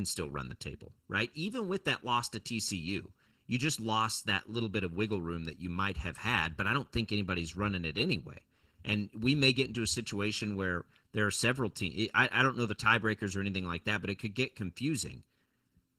still run the table, right? Even with that loss to TCU, you just lost that little bit of wiggle room that you might have had. But I don't think anybody's running it anyway. And we may get into a situation where there are several teams. I, I don't know the tiebreakers or anything like that, but it could get confusing.